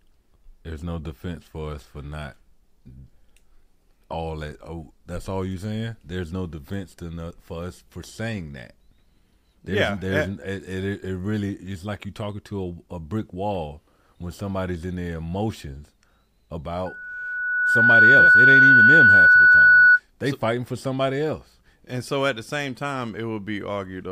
There's no defense for us for not all that. Oh, that's all you saying. There's no defense to, for us for saying that. There's, yeah, there's, eh. It, it, it, really it's like you talking to a, a, brick wall when somebody's in their emotions about somebody else. Yeah. It ain't even them half of the time. They so, fighting for somebody else. And so at the same time, it would be argued.